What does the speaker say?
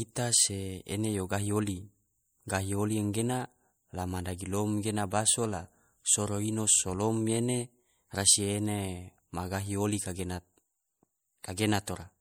se ene yo gahi oli, gahi oli gena la ma dagilom gena baso la soro ino solom ene rasi ene ma gahi oli kagena tora.